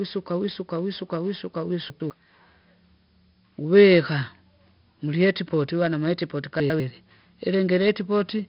wisuka wisuka wisuka wisuka wisuka, uvika mulietipoti wana moetipoti kavili. Ilingi lietipoti,